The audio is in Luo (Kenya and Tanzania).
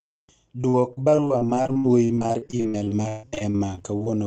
dwok barua mar mbui mar email mar Emma kawuono